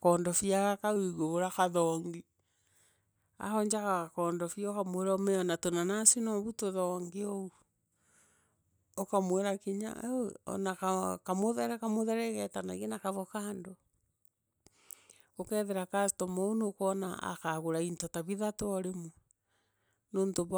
gakondofia gaka wiigue uvia kathongi aaonja gakondofia ukamwira ona furanasi noou futhongi oogu. Ukamworva kinya ona kamuthere yetanagia na kavondo. Ukethira customer oou akagira irito tu bithatu oorimwe nontho